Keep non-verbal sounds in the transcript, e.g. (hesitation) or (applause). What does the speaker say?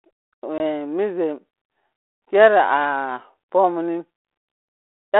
(hesitation) mirȝem kera ah pomunni ɗan